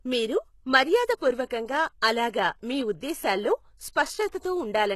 మీరు మర్యాదపూర్వకంగా అలాగ మీ ఉద్దేశాల్లో స్పష్టతతో ఉండాలని